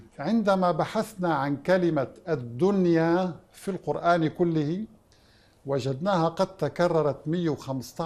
عندما بحثنا عن كلمة الدنيا في القرآن كله وجدناها قد تكررت 115